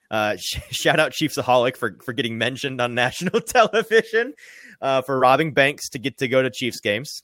Uh, sh- shout out Chiefsaholic for for getting mentioned on national television, uh, for robbing banks to get to go to Chiefs games.